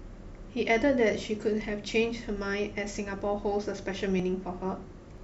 he added that she could have changed her mind as Singapore holds a special meaning for her